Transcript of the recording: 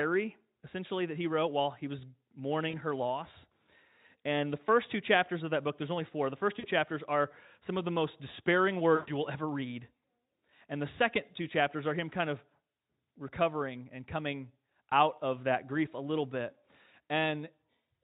diary, essentially, that he wrote while he was mourning her loss. And the first two chapters of that book, there's only four, the first two chapters are some of the most despairing words you will ever read and the second two chapters are him kind of recovering and coming out of that grief a little bit. And